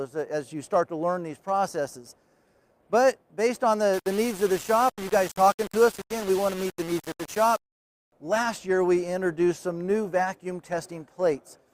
as, as you start to learn these processes. But based on the, the needs of the shop, you guys talking to us, again, we want to meet the needs at the shop. Last year, we introduced some new vacuum testing plates.